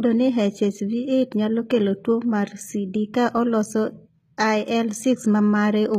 ni HHV 8 nyalo kelo tuo mar CD ka oloso IL 6 ma mare